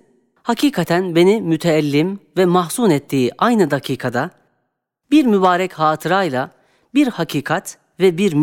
hakikaten beni müteellim ve mahzun ettiği aynı dakikada bir mübarek hatırayla bir hakikat ve bir